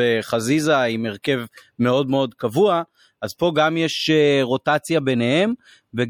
וחזיזה עם הרכב מאוד מאוד קבוע, אז פה גם יש אה, רוטציה ביניהם,